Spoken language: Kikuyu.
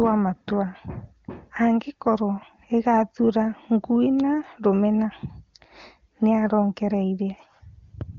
matua, angĩkorwo ĩgathura ngũĩ na rũmena", nĩarongereire.